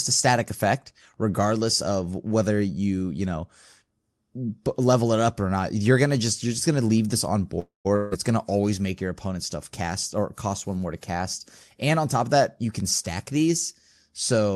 a static effect regardless of whether you, you know, level it up or not. You're gonna just you're just gonna leave this on board, it's gonna always make your opponent stuff cast or cost one more to cast. And on top of that, you can stack these. So